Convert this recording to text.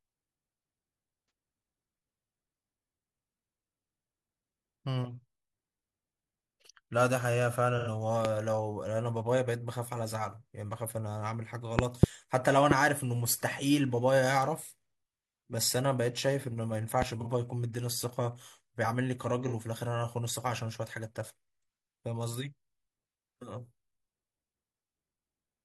مم. لا دي حقيقة فعلا هو لو انا بابايا بقيت بخاف على زعله يعني بخاف ان انا اعمل حاجة غلط حتى لو انا عارف انه مستحيل بابايا يعرف بس انا بقيت شايف انه ما ينفعش بابا يكون مديني الثقة بيعاملني كراجل وفي الاخر انا اخون الثقة عشان شوية حاجات تافهة فاهم قصدي؟ آه.